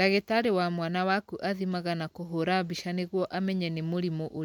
Ndagĩtarĩ wa mwana waku athimaga na kũhũra mbica nĩguo amenye nĩ mũrimũ